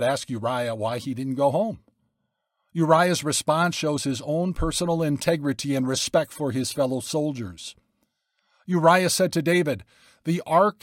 asked Uriah why he didn't go home. Uriah's response shows his own personal integrity and respect for his fellow soldiers. Uriah said to David, The ark